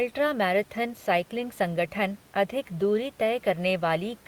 ultra marathon cycling संगठन अधिक दूरी तय करने वाली